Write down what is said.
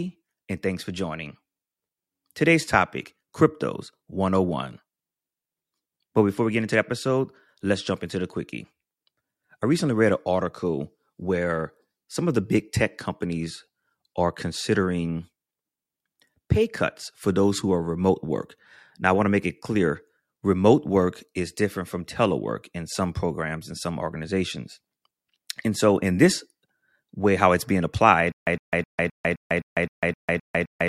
and thanks for joining. Today's topic Cryptos 101. But before we get into the episode, let's jump into the quickie. I recently read an article where some of the big tech companies are considering pay cuts for those who are remote work. Now, I want to make it clear remote work is different from telework in some programs and some organizations. And so, in this way, how it's being applied